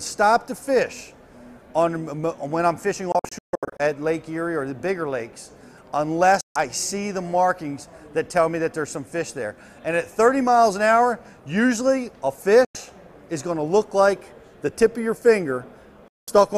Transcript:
stop to fish on, when I'm fishing offshore at Lake Erie or the bigger lakes unless I see the markings that tell me that there's some fish there. And at 30 miles an hour, usually a fish is gonna look like the tip of your finger stuck on